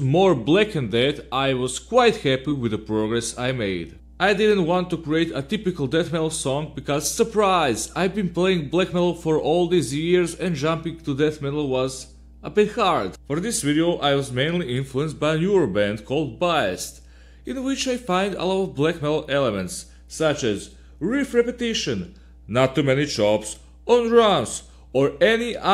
more blackened death, I was quite happy with the progress I made. I didn't want to create a typical death metal song because surprise, I've been playing black metal for all these years and jumping to death metal was a bit hard. For this video I was mainly influenced by a newer band called Baest, in which I find a lot of black metal elements such as riff repetition, not too many chops, on drums, or any